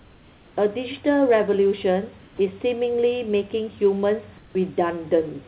a digital revolution is seemingly making humans redundant